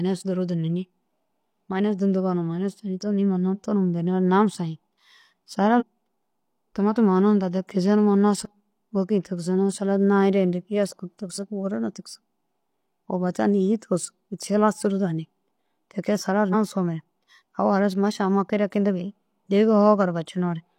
mayinas duro dununni mayinas dundigonoo mayinas tuni dundi bêkinoo na nam soyi. Siladu tumatuma una hundaa deki kizenimoo nasig wôki tigisinoo silat nasire ndig yesku tigisig wuru na tigisig ô batan îyi na tigisig silat sûrdanni. Ti kee silat nam somare au halas maša amma kirekindigi dêga foo gor gabcinoore